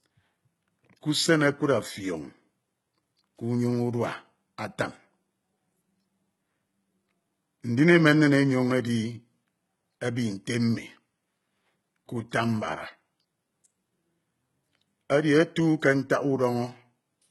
ke usen okud ọfiọñ ke unyoño urua Atan ndin emen nin enyoñ edi ebi nte mmi ke utambara edi etu ke ntak udọñọ